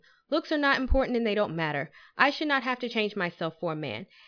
Looks are not important and they don't matter. I should not have to change myself for a man.